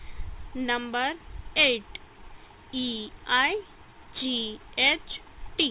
number 8 E I G H T